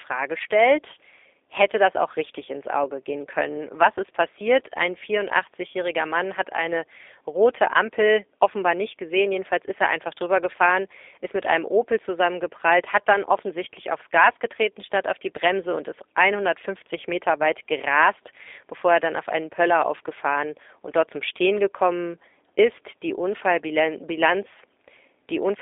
Frage stellt, hätte das auch richtig ins Auge gehen können. Was ist passiert? Ein 84-jähriger Mann hat eine rote Ampel offenbar nicht gesehen. Jedenfalls ist er einfach drüber gefahren, ist mit einem Opel zusammengeprallt, hat dann offensichtlich aufs Gas getreten statt auf die Bremse und ist 150 Meter weit gerast, bevor er dann auf einen Pöller aufgefahren und dort zum Stehen gekommen ist. Die Unfallbilanz, die